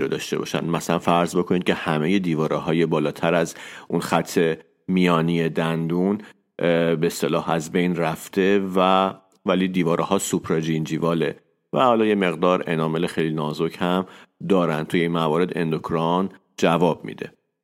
رو داشته باشن مثلا فرض بکنید که همه دیواره های بالاتر از اون خط میانی دندون به صلاح از بین رفته و ولی دیواره ها سوپراجینجیواله و حالا یه مقدار انامل خیلی نازک هم دارن توی این موارد اندوکران جواب میده